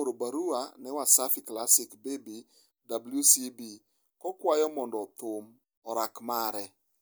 barua ne Wasafi Classic Baby WCB kokwayo mondo thum orak mare.